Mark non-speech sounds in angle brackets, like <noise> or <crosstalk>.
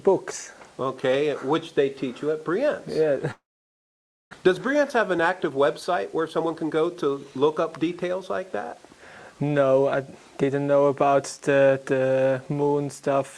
books. Okay, which they teach you at Brienz. Yeah. <laughs> Does Brienz have an active website where someone can go to look up details like that? No, I didn't know about the, the moon stuff